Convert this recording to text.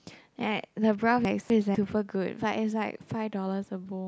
at the broth is like super good but it's like five dollars a bowl